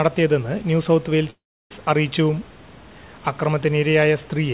നടത്തിയതെന്ന് new south Wales അറിയിച്ചു അക്രമത്തിനിരയായ സ്ത്രീയെ